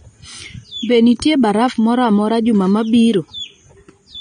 Be nitie baraf moro amora juma mabiro